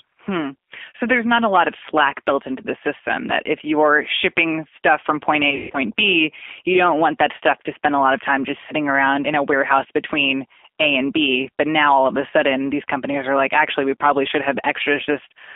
Hmm. So there's not a lot of slack built into the system that if you're shipping stuff from point A to point B, you don't want that stuff to spend a lot of time just sitting around in a warehouse between A and B. But now all of a sudden, these companies are like, actually, we probably should have extras just